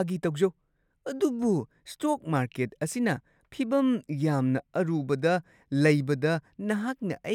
ꯐꯥꯒꯤ ꯇꯧꯖꯧ ꯑꯗꯨꯕꯨ ꯁ꯭ꯇꯣꯛ ꯃꯥꯔꯀꯦꯠ ꯑꯁꯤꯅ ꯐꯤꯚꯝ ꯌꯥꯝꯅ ꯑꯔꯨꯕꯗ ꯂꯩꯕꯗ ꯅꯍꯥꯛꯅ